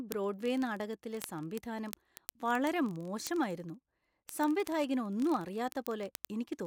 Broadway നാടകത്തിലെ സംവിധാനം വളരെമോശമായിരുന്നു. സംവിധായകന് ഒന്നും അറിയാത്ത പോലെ എനിക്ക്